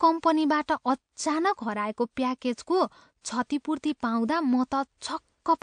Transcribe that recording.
कम्पनीबाट अचानक हराएको प्याकेजको क्षतिपूर्ति पाउँदा म त छक्क